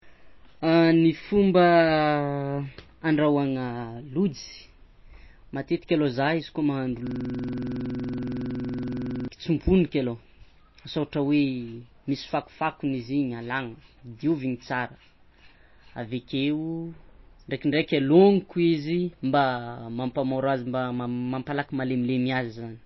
Ny fomba handrahoana lojy, matetika lo zah izy koa mahandro tsomponiko aloha sao ohatra hoe misy fakofakony izy igny alana dioviny tsara avekeo, ndraikindraiky lomiko izy mba mampamora azy mba mampalaky malemy azy,